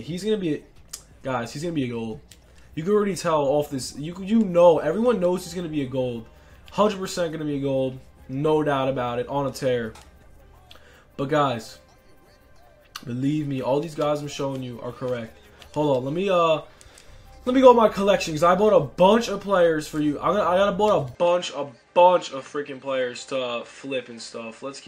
He's going to be, a, guys, he's going to be a gold. You can already tell off this. You, you know, everyone knows he's going to be a gold. 100% going to be a gold. No doubt about it. On a tear. But guys, believe me, all these guys I'm showing you are correct. Hold on, let me uh let me go my collection because I bought a bunch of players for you. I'm gonna, I gotta bought a bunch, a bunch of freaking players to flip and stuff. Let's